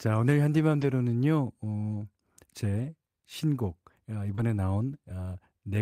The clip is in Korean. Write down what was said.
자, 오늘 현디맘대로는요, 어, 제 신곡, 어, 이번에 나온 어, 네